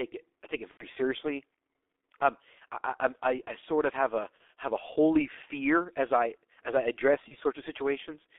take it I take it seriously um, I, I, I sort of have a have a holy fear as I as I address these sorts of situations.